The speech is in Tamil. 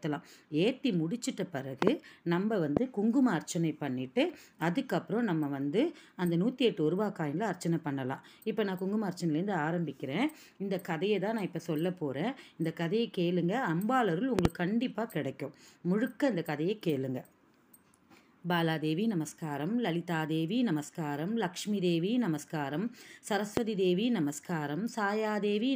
ஏற்றலாம் ஏற்றி முடிச்சிட்ட பிறகு நம்ம வந்து குங்கும அர்ச்சனை பண்ணிவிட்டு அதுக்கப்புறம் நம்ம வந்து அந்த நூற்றி எட்டு ரூபா காயினில் அர்ச்சனை பண்ணலாம் இப்போ நான் குங்கும அர்ச்சனைலேருந்து ஆரம்பிக்கிறேன் இந்த கதையை தான் நான் இப்போ சொல்ல போகிறேன் இந்த கதையை கேளுங்க அம்பாளருள் உங்களுக்கு கண்டிப்பாக கிடைக்கும் முழுக்க இந்த கதையை கேளுங்கள் பாலாதேவி நமஸ்காரம் லலிதாதேவி நமஸ்காரம் லக்ஷ்மி தேவி நமஸ்காரம் சரஸ்வதி தேவி நமஸ்காரம் சாயாதேவி